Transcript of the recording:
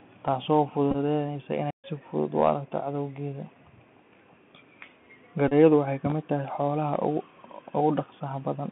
taasoo u fududaynaysa inay si fudud u aragto cadowgeeda. Goraydu waxay ka mid tahay xoolaha ugu dhaqsaha badan